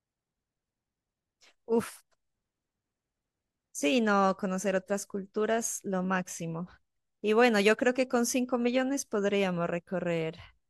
uff, sí, no, conocer otras culturas, lo máximo. Y bueno, yo creo que con 5 millones podríamos recorrer